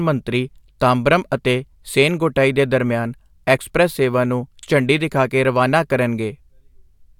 ਮੰਤਰੀ ਤਾਂਬਰਮ ਅਤੇ ਸੇਨਗੋੱਟਈ ਦੇ ਦਰਮਿਆਨ ਐਕਸਪ੍ਰੈੱਸ ਸੇਵਾ ਨੂੰ ਝੰਡੀ ਦਿਖਾ ਕੇ ਰਵਾਨਾ ਕਰਨਗੇ।